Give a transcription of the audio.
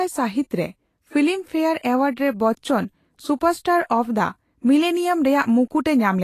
ᱥᱟᱹᱦᱤᱛ ᱨᱮ Filmfare award ᱨᱮ Bachchan superstar of the millennium ᱨᱮᱭᱟᱜ ᱢᱩᱠᱩᱴᱮ ᱧᱟᱢ